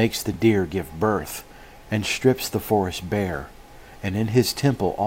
makes the deer give birth and strips the forest bare. And in his temple